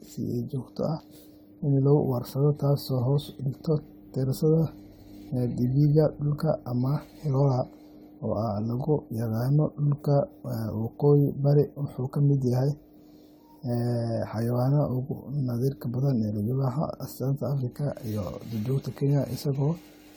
si joogto ah loo ugaarsado, taasoo hoos u dhigtay tiradiisa. Dibiga dhulka ama Hirola, oo aad loogu yaqaan dhulka waqooyi bari, wuxuu ka mid yahay xayawaanka ugu naadirka badan Afrika. Libaaxa, oo astaan u ah qaranimada iyo duurjoogta Afrika, isagana wuu